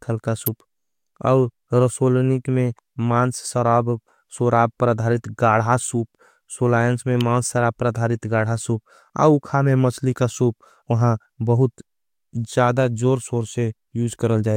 Alka soup. रोसोलनीक में मांस सराब प्रधारित गाढा सूप, सोलायन्स में मांस सरा प्रधारित गाढा सूप, आउखा में मसली का सूप, वहाँ बहुत ज़्यादा जोर सोर्चे यूज़ करल